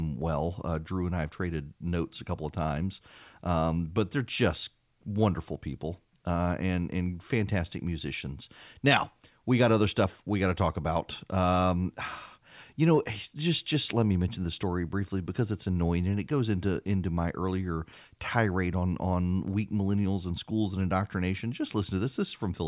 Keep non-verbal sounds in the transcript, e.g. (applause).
well. Uh, Drew and I have traded notes a couple of times, um, but they're just wonderful people uh, and and fantastic musicians. Now we got other stuff we got to talk about. Um, (sighs) you know just just let me mention the story briefly because it's annoying and it goes into into my earlier tirade on on weak millennials and schools and indoctrination just listen to this this is from